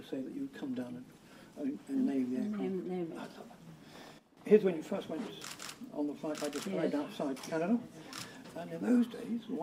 say that you would come down and, and, and name the aircraft. Name, name it. Here's when you first went on the flight I just played outside Canada. And in those days,